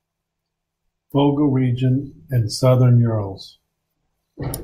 Volga region and Southern Urals.